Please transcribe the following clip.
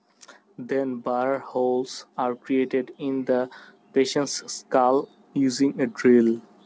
Then burr holes are created in the patient's skull using a drill.